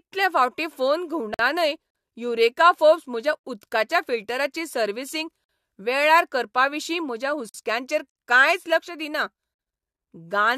कितले फावटी फोन घुंवडावनय युरेका फोर्ब्स म्हज्या उदकाच्या फिल्टराची सर्व्हिसींग वेळार करपाविशीं म्हज्या हुस्क्यांचेर कांयच लक्ष दिना.